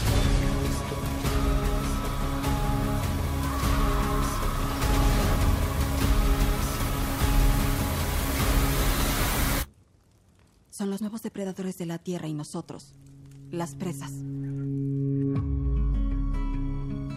Son los nuevos depredadores de la Tierra y nosotros, las presas.